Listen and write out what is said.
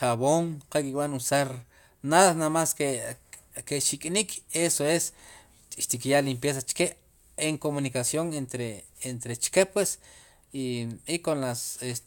jabon qal kb'an uzar nada namás ki'xik'nik eso es xtikyaa limpieza che en comunicación entre chke pues i kon las